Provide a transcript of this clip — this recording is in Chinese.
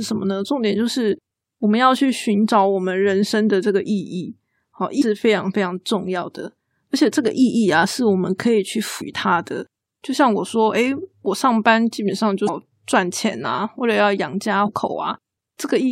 什么呢？重点就是我们要去寻找我们人生的这个意义，好，意是非常非常重要的，而且这个意义啊，是我们可以去赋予它的。就像我说，诶，我上班基本上就要赚钱啊，为了要养家口啊，这个意